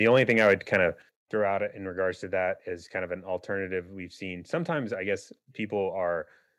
only thing i would kind of throw out in regards to that is kind of an alternative we've seen sometimes i guess people are